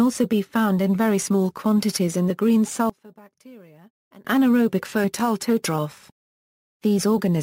also be found in very small quantities in the green sulfur bacteria, an anaerobic phototroph. These organisms